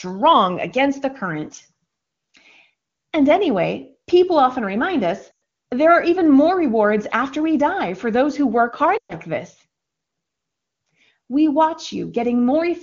strong against the current. And anyway, people often remind us there are even more rewards after we die for those who work hard like this. We watch you getting more